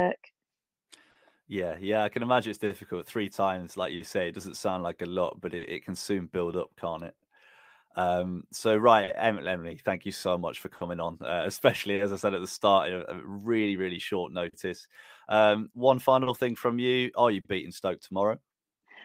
Yeah, yeah, I can imagine it's difficult. Three times, like you say, it doesn't sound like a lot, but it, it can soon build up, can't it? Um, so, right, Emily, thank you so much for coming on, uh, especially as I said at the start, a, really, really short notice. Um, one final thing from you Are you beating Stoke tomorrow?